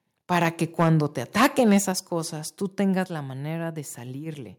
para que cuando te ataquen esas cosas, tú tengas la manera de salirle.